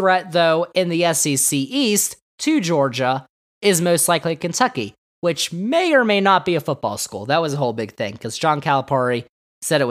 threat, though, in the SEC East to Georgia is most likely Kentucky, which may or may not be a football school. That was a whole big thing because John Calipari said it